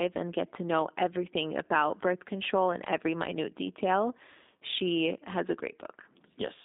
and get to know everything about birth control and every minute detail, she has a great book. Yes.